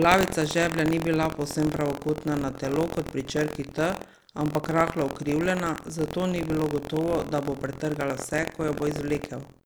Glavica žeblja ni bila povsem pravokotna na telo, kot pri črki T, ampak rahlo ukrivljena, zato ni bilo gotovo, da bo potrgala vse, ko jo bo izvlekel.